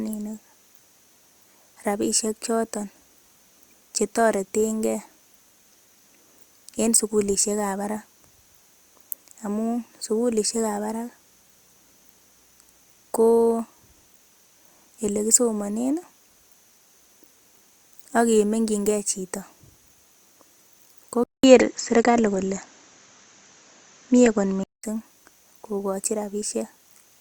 rapisiek choton chetoretengee en sukulisiek ab barak amun sukulisiek ab barak ko elekisomonen ak kemengyingee chito koker serkali kole mie kot missing kokochi rapisiek